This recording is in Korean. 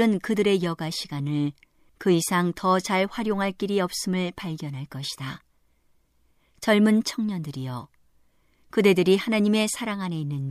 그들의 여가 시간을 그 이상 더 잘 활용할 길이 없음을 발견할 것이다. 젊은 청년들이여, 그대들이 하나님의 사랑 안에